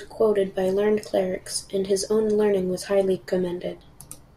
quoted by learned clerics, and his own learning was highly commended.